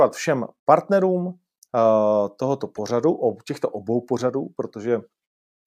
všem partnerům eh, tohoto pořadu, těchto obou pořadů, protože